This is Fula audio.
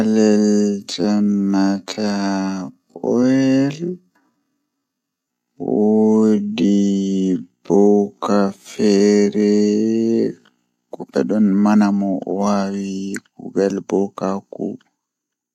taalel jannata booyel, Woodi goygoy wa feere don hula nastugo nder nyibre kanko ko